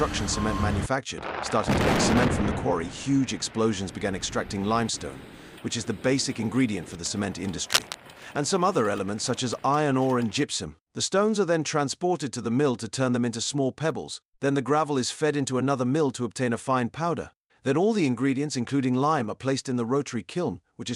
construction cement manufactured? Starting to make cement from the quarry, huge explosions began extracting limestone, which is the basic ingredient for the cement industry, and some other elements such as iron ore and gypsum. The stones are then transported to the mill to turn them into small pebbles. Then the gravel is fed into another mill to obtain a fine powder. Then all the ingredients, including lime, are placed in the rotary kiln, which is